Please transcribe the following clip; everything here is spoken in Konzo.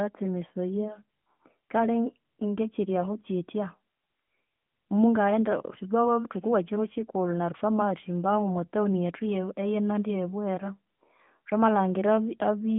ngekyikatsemesaya kale ngekyiri ahu kyitya, mungaghenda bwabya buthuku bwekyiru kyikulhu neryu twamayathimbamu mwatown yethu eyenandi ye Bwera. Twamalhangira abi- abimbi